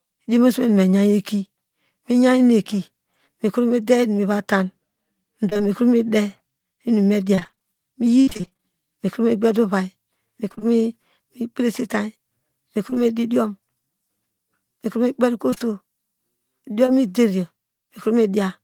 miyaneke mikro mediye inumiviata domikro mide inumediya miyite mikro migbeede ovai mikro mikprese itany mikro mididiom mikro mikperke oso idiom me deryo mikremediya